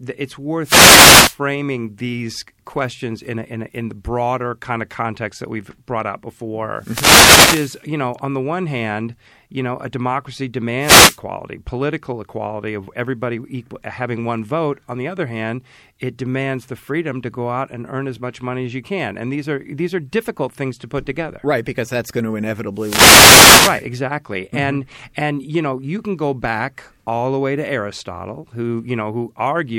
it's worth just kind of framing these questions in a, in, a, in the broader kind of context that we've brought up before, mm-hmm. which is you know on the one hand, you know, a democracy demands equality, political equality of everybody equal, having one vote. On the other hand, it demands the freedom to go out and earn as much money as you can. And these are these are difficult things to put together. Right, because that's going to inevitably lead to inequality. Right, exactly. Mm-hmm. And and you know, you can go back all the way to Aristotle, who you know who argued